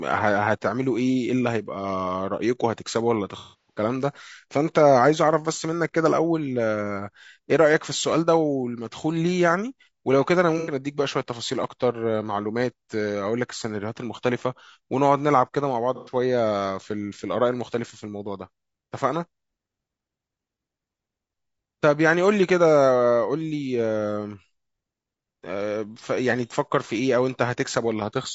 ه- هتعملوا ايه ايه اللي هيبقى رأيكم هتكسبوا ولا تخسروا والكلام ده فانت عايز اعرف بس منك كده الاول آه، ايه رأيك في السؤال ده والمدخول ليه يعني ولو كده انا ممكن اديك بقى شوية تفاصيل اكتر آه، معلومات آه، اقول لك السيناريوهات المختلفة ونقعد نلعب كده مع بعض شوية في ال- في الآراء المختلفة في الموضوع ده اتفقنا طب يعني قول لي كده قول لي آه، آه، ف- يعني تفكر في ايه او انت هتكسب ولا هتخسر